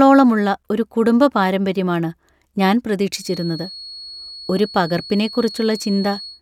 ഒരു കുടുംബ പാരമ്പര്യമാണ് ഞാൻ പ്രതീക്ഷിച്ചിരുന്നത്. ഒരു പകർപ്പിനെക്കുറിച്ചുള്ള ചിന്ത